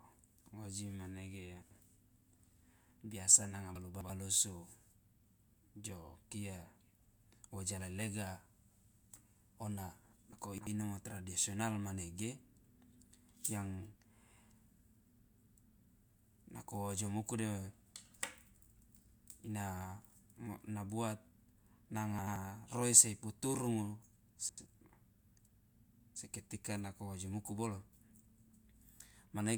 ngoji manege biasa nanga balu balusu jo kia woja lelega ona nako inomo tradisional manege yang nako oojomuku de ina ina buat nanga roese iputurungu seketika nako woojomuku bolo